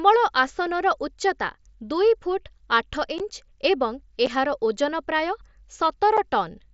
କମଳ ଆସନର ଉଚ୍ଚତା ଦୁଇ ଫୁଟ୍ ଆଠ ଇଞ୍ଚ୍ ଏବଂ ଏହାର ଓଜନ ପ୍ରାୟ ସତର ଟନ୍